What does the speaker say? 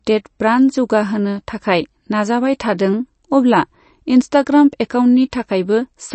brand जौगाहोनो थाखाय नाजाबाय थादों, अब्ला इनस्टाग्राम एकाउन्टनि थाखायबो